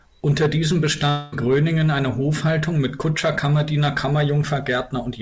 Unter diesen bestand Gröningen eine Hofhaltung mit Kutscher, Kammerdiener, Kammerjungfer, Gärtner und